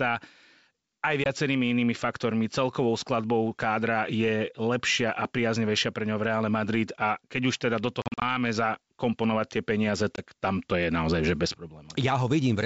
aj viacerými inými faktormi, celkovou skladbou kádra je lepšia a priaznevejšia pre ňo v Reále Madrid a keď už teda do toho máme za komponovať tie peniaze, tak tam to je naozaj že bez problémov. Ja ho vidím v